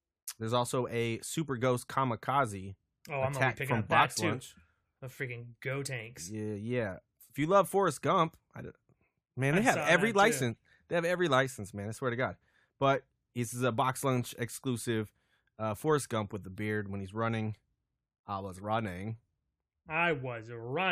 There's also a Super Ghost Kamikaze. Oh, I'm going to pick up that too. A freaking Gotenks. Yeah, yeah. If you love Forrest Gump, I, Man, they I have every license. Too. They have every license, man. I swear to God. But this is a BoxLunch exclusive. Uh, Forrest Gump with the beard when he's running. I was running. I was